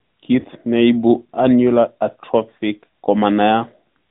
Kiit neibu annular atrophic komanaiyat